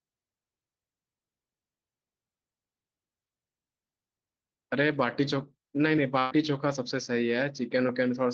अरे बाटी चोख नहीं नहीं बाटी चोखा सबसे सही है चिकन उकन में थोड़ा